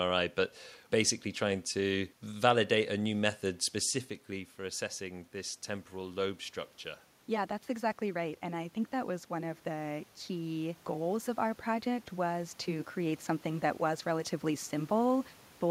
MRI, but basically trying to validate a new method specifically for assessing this temporal lobe structure. Yeah, that's exactly right. And I think that was one of the key goals of our project was to create something that was relatively simple both